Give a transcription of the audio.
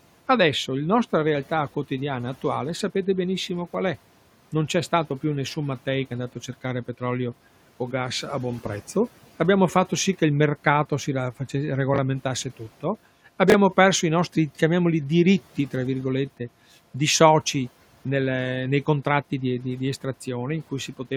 Adesso la nostra realtà quotidiana attuale sapete benissimo qual è. Non c'è stato più nessun Mattei che è andato a cercare petrolio o gas a buon prezzo, abbiamo fatto sì che il mercato si regolamentasse tutto, abbiamo perso i nostri, chiamiamoli diritti, tra virgolette, di soci nel, nei contratti di, di, di, estrazione in cui si poteva